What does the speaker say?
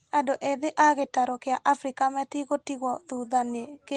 andũ ethĩ a gĩtaro kĩa Afrika metigũtigwo thutha na